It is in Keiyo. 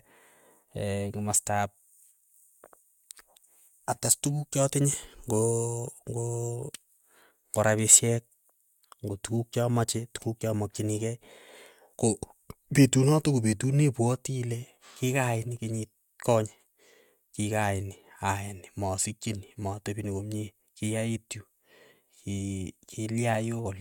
ates tuguk chameche ngo rabisyek ngo tuguk chomokchinigey go betut notok go betut nebwati ilee gigaay nii genyit konye, giigay nii ay nii mosikyi nii motebi nii gomnyee giyait yuu gilyaa yuu